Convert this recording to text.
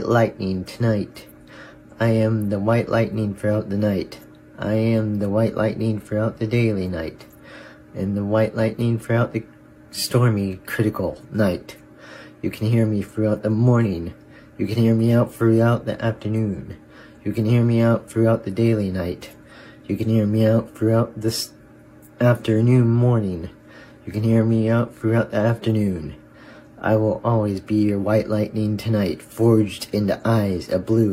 lightning tonight. I am the white lightning throughout the night. I am the white lightning throughout the daily night. And the white lightning throughout the stormy, critical night. You can hear me throughout the morning. You can hear me out throughout the afternoon. You can hear me out throughout the daily night. You can hear me out throughout this afternoon morning. You can hear me out throughout the afternoon. I will always be your white lightning tonight, forged in the eyes a blue